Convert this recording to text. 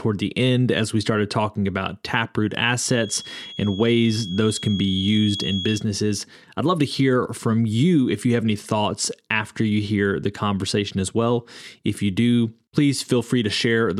toward the end as we started talking about Taproot assets and ways those can be used in businesses. I'd love to hear from you if you have any thoughts after you hear the conversation as well. If you do, Please feel free to share